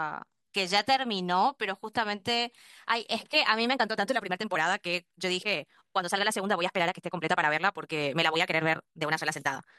que ya terminó, pero justamente, ay, es que a mí me encantó tanto la primera temporada que yo dije, cuando salga la segunda voy a esperar a que esté completa para verla porque me la voy a querer ver de una sola sentada.